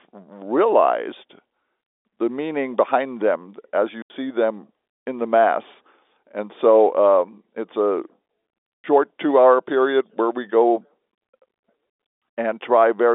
realized the meaning behind them as you see them in the Mass. And so um, it's a short two hour period where we go and try very